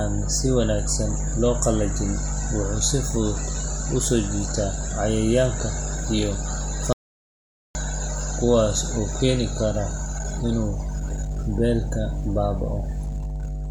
kuwas oo keni kara